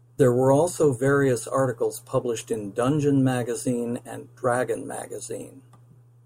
There were also various articles published in "Dungeon" magazine and "Dragon" magazine.